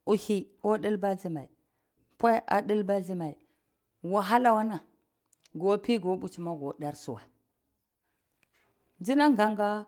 ukhi a dolba sumai mpoye a dilbasomai wahala wannan tsunam kaga